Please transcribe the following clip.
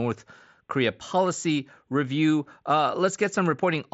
North Korea policy review. Uh, let's get some reporting